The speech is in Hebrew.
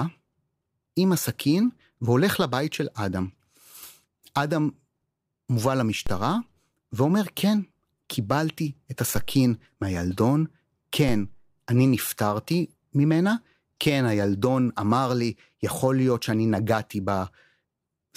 עם הסכין והולך לבית של אדם. אדם מובא למשטרה ואומר כן, קיבלתי את הסכין מהילדון, כן, אני נפטרתי ממנה, כן, הילדון אמר לי, יכול להיות שאני נגעתי